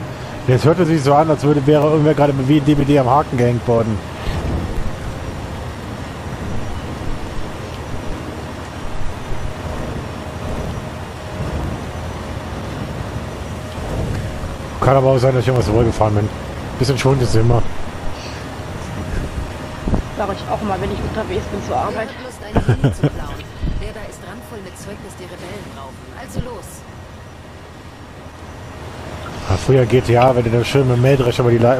Jetzt hörte sich so an, als würde wäre irgendwer gerade wie ein DVD am Haken gehängt worden. Kann aber auch sein, dass ich irgendwas rübergefahren bin. Bisschen schwund ist immer. Sag ich auch mal, wenn ich unterwegs bin zur Arbeit voll mit Zeug, das die Rebellen brauchen. Also los. Ja, früher GTA, wenn du da schön mit Mähdrescher über die, über